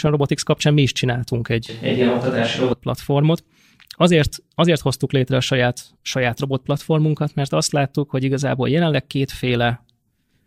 Robotics kapcsán mi is csináltunk egy, egy ilyen oktatási robot platformot. Azért, azért hoztuk létre a saját, saját robot platformunkat, mert azt láttuk, hogy igazából jelenleg kétféle